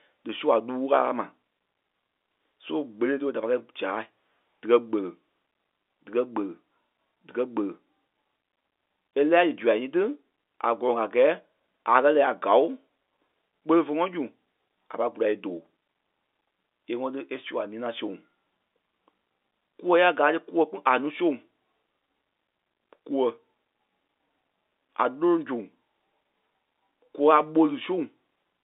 dí zua lúu ɣala ma. So kpêle ti ɓé da pai kɛi zaa, díkɛ gbele. Díkɛ gbele. E lɛ́ɛ laa zu zua nyíti tí a gɔlɔŋ a gɛɛ a kɛ̀ lɛ́ɛ a gao kpêle fé ŋɔnɔ zu a pai kula e dóo. E ŋɔnɔ lí e sua ninai soŋ. Kûɛ ya gáa ti kûɛ kpîŋ a núu soŋ. Kûɛ a lòloŋ zoŋ. Kûɛ a ɓóli soŋ